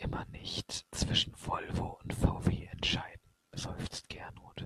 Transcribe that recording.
immer nicht zwischen Volvo und VW entscheiden", seufzt Gernot.